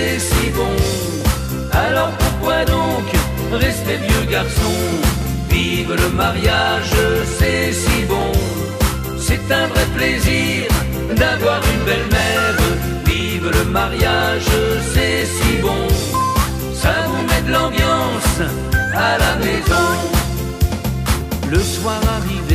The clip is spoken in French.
si bon Alors pourquoi donc rester vieux garçon Vive le mariage c'est si bon C'est un vrai plaisir d'avoir une belle-mère Vive le mariage c'est arriver.